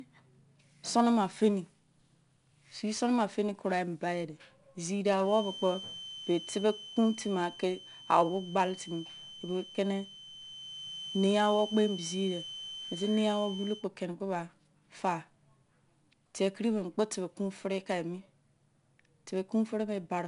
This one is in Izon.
sunuma feni si sunuma feni kurai emu baide zide awou bo kpo be tebe kun tima ake awou bo gbale timii kene neungha awon kpo emu side mese nungha awon bo boulou kpo, kene kpo ba fa. tie kiri be, mu kpo tebe kun fere kaimi. tebe jun fere be ebare